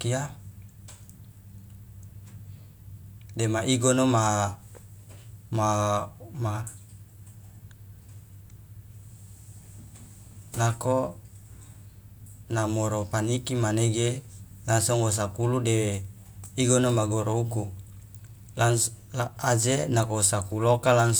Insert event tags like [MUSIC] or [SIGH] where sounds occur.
Kia dema igono ma [HESITATION] nako namoro paniki manege langsung wa sakulu de igono ma goro uku [HESITATION] aje nako wo sakulu oka